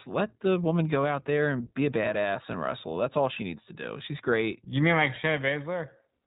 let the woman go out there and be a badass and wrestle. That's all she needs to do. She's great. You mean like Shayna Baszler?